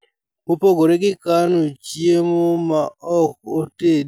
mopogore gikano chiemo ma ok otedi